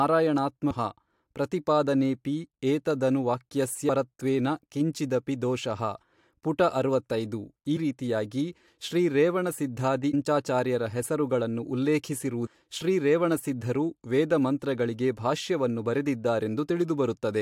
ನಾರಾಯಣಾತ್ಮಕವಿಷ್ಣೋಃ ಪ್ರತಿಪಾದನೇಪಿ ಏತದನುವಾಕ್ಯಸ್ಯ ಶಿವಪರತ್ವೇನ ಕಿಂಚಿದಪಿ ದೋಷಃ ಪುಟ ಅರವತ್ತೈದು ಈ ರೀತಿಯಾಗಿ ಶ್ರೀರೇವಣಸಿದ್ಧಾದಿ ಪಂಚಾಚಾರ್ಯರ ಹೆಸರುಗಳನ್ನು ಉಲ್ಲೇಖಿಸಿರುವುದರಿಂದ ಶ್ರೀ ರೇವಣಸಿದ್ಧರು ವೇದಮಂತ್ರಗಳಿಗೆ ಭಾಷ್ಯವನ್ನು ಬರೆದಿದ್ದಾರೆಂದು ತಿಳಿದುಬರುತ್ತದೆ.